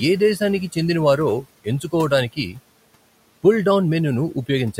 ఏ దేశానికి చెందినవారో ఎంచుకోవడానికి పుల్ డౌన్ మెనూను ఉపయోగించండి.